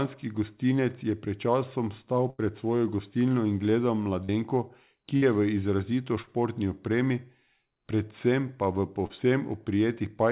gostinec je pred časom stal pred svojo gostilno in gledal mladenko, ki je v izrazito športni opremi, predvsem pa v povsem oprijetih